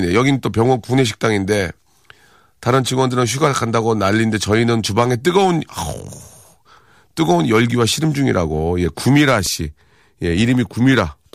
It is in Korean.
여긴 또 병원 구내 식당인데 다른 직원들은 휴가 간다고 난리인데 저희는 주방에 뜨거운 아우, 뜨거운 열기와 시름 중이라고 예 구미라 씨 예 이름이 구미라